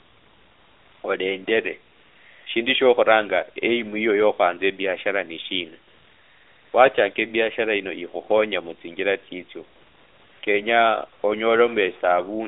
olenjele shindu tsyo khuranga aim yiyo yakhunxa ebiashara ni shina wachaka ebiashara inoikhukhonye mutsinjira tsitsio kenye onyolemo esavuni